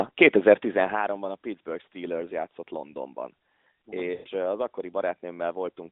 2013-ban a Pittsburgh Steelers játszott Londonban és az akkori barátnőmmel voltunk